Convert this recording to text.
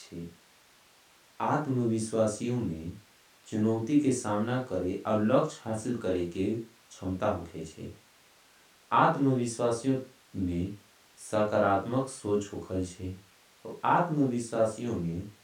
छे। आत्मविश्वासियों में चुनोवती के सामना करे अवलक्ष हासिल करे के छम्ता होगे जे। आत्मविश्वासियों में सकरात्मक सोच होगर जे। आत्मविश्वासियों में